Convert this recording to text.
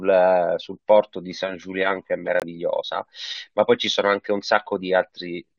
eh, sul porto di San Giuliano che è meravigliosa, ma poi ci sono anche un sacco di altri,